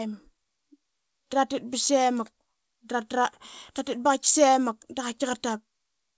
dratit bsemak tratra tatit ba qaitas semak da qaitki qa tap,